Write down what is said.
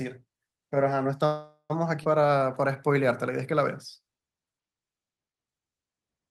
Pero ajá, no estamos aquí para, para spoilearte, la idea es que la veas.